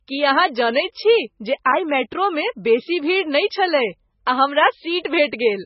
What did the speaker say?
की अहाँ जनैत छी जे आइ मेट्रोमे बेसी भीड़ नहि छलै आ हमरा सीट भेट गेल?